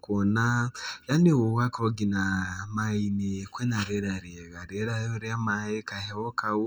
kuona. Yaani ũgakorwo nginya maĩ-inĩ kwĩna rĩera rĩega, rĩera rĩu rĩa maĩ, kaheho kau,